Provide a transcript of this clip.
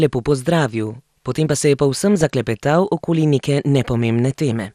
lepo pozdravil, potem pa se je povsem zaklepetal okoli neke nepomembne teme.